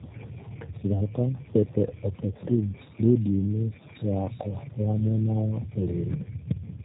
thaaka pepe opetum rĩndiũ-inĩ yakwa ya mwena wa ũrĩrĩ